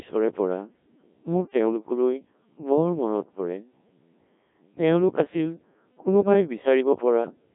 পিছৰে পৰা মোৰ তেওঁলোকলৈ বৰ মনত পৰে। তেওঁলোক আছিল কোনোবাই বিচাৰিব পৰা